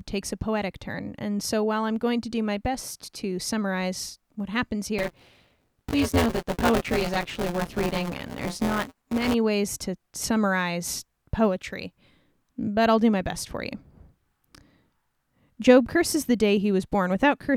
takes a poetic turn, and so while I'm going to do my best to summarize what happens here, please know that the poetry is actually worth reading, and there's not many ways to summarize poetry, but I'll do my best for you. Job curses the day he was born without